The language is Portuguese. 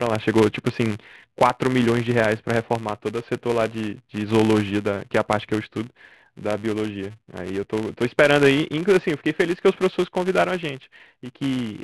pra lá. Chegou, tipo assim, 4 milhões de reais pra reformar todo o setor lá de, de zoologia, da, que é a parte que eu estudo, da biologia. Aí eu tô, tô esperando aí. Inclusive, assim, eu fiquei feliz que os professores convidaram a gente. E que